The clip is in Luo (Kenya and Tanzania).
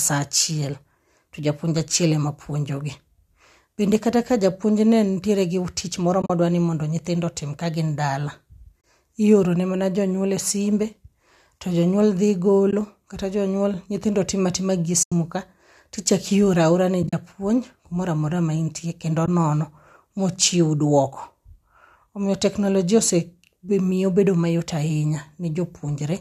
esaa achiel, to japuonj achiel ema puonjogi. Bende kata ka japuonj ne nitiere gi tich moro modwa ni mondo nyithindo otim kagin dala, ioro nejonyuol mana esimbe, to jonyuol dhi golo, kata jonyuol nyithindo timo atima gi e simu ka, tichako ioro aora ni japuonj kamoro amora ma entie kendo onono, mochiw duoko. Omiyo teknolojia osemiye obedo mayot ahinya ne jopuonjre